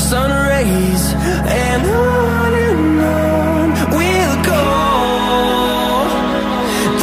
sun rays and on and on